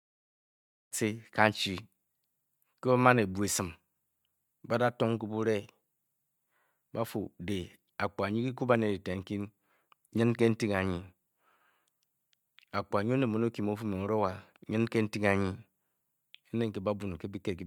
banet mbe kpapka ba-mu ba-chi bace banet bace kanchi nke bo-mu mbe ba-man ebwa esim ke bure ba-btong ba-fa, dii, akpuga nyi kyiku banet eton, niyin nke n-ti kanyi akpaga nyi onet mu o-fin, me nroo a, nyin nke n-ti ba-bun ke byikit